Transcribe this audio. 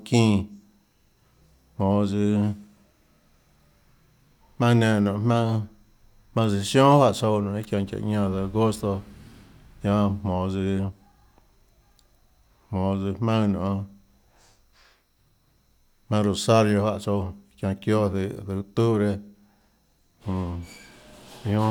jmaønâ cesiónà juáhã tsouã nionê iâ çianå çiáhå ñánã zøhå agosto ñanå jmonå tsøã jmonå tsøã jmaønâ nionê jmaønâ rosario juáhã tsouã çianå çióâ zøhå octubre jmmm iã jonã